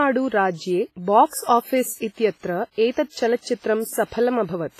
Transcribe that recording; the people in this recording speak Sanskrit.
राज्ये बॉक्स् आफिस् इत्यत्र एतत् चलच्चित्रं सफलम् अभवत्।